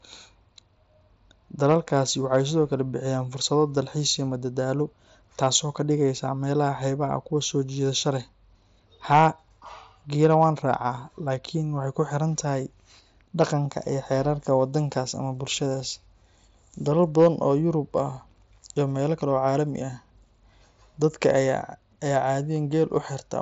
Dalalkaasi waxay sidoo kale bixiyaan fursado dalxiis iyo madadaalo, taasoo ka dhigaysa meelaha xeebaha ah kuwo soo jiidasho leh. Haa, gela wanracaah laakiin waxay ku xiran tahay dhaqanka iyo xeerarka wadankaas ama bulshadaas. Dalal badan oo Yurub ah iyo meelo kale oo caalami ah, dadka ayaa caadiyan gel u xirta